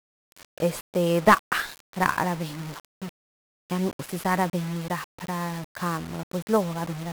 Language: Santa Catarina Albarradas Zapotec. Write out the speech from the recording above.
este daä ra rabeñ lone lla nu si sa ra beñ ni raapra caamga pues loga ruñ